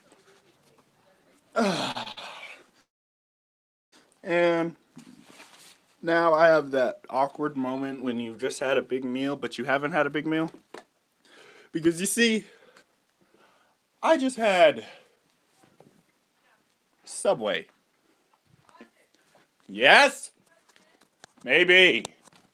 and now I have that awkward moment when you've just had a big meal, but you haven't had a big meal. Because you see, I just had Subway. Yes? Maybe.